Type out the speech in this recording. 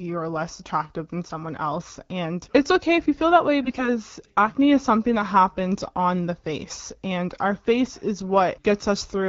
you're less attractive than someone else and it's okay if you feel that way because acne is something that happens on the face and our face is what gets us through